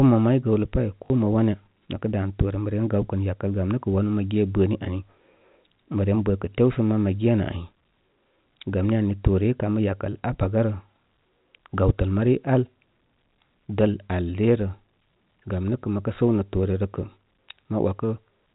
mo may gəwləpā ko mo wan ya, mə kə danə’ toore mə ren gawkə nə̀ yakəl. Gam nə kə̀ wanu mə ge bəní aui, mə ren bə̀ kə̀ tew sə man mə ge nə áy. Gam ní aui toore í kamə yakəl aa paga rə. Gawtəl mari ál dəl de le re, gam nə’ kə̀ mə kə səw nə̀ toore rə, kə̀ ma wakə,